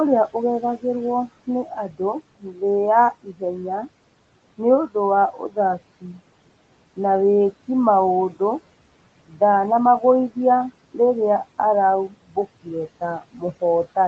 ũria ũgegagĩrwa ni andũ thĩ ya ihenya nĩ ũndũ wa ũthaka na wĩki maũndũ ndanamagũithia rĩrĩa araũmbũkire ta muhotani